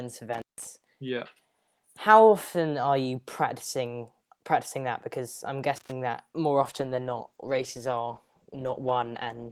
events, yeah, how often are you practicing practicing that? Because I'm guessing that more often than not, races are not one and